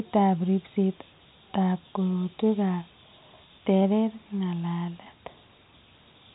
ab ribseet ab korotwekak terer ak ng'alalet